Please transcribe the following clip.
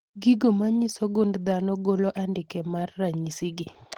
Gigo manyiso gund dhano golo andike mar ranyisi gi